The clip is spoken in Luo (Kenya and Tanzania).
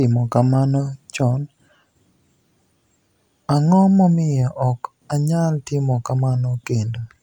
kamano choni, anig'o momiyo ok aniyal timo kamano kenido?"